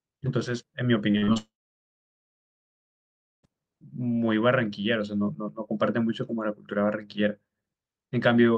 Entonces, en mi opinión, no muy barranquilleros, o sea, no, no, no comparten mucho como la cultura barranquillera. En cambio,